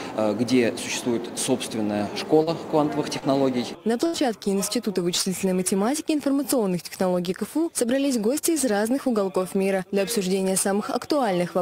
э, где существует собственная школа квантовых технологий. На площадке Института вычислительной математики и информационных технологий КФУ собрались гости из разных уголков мира для обсуждения самых актуальных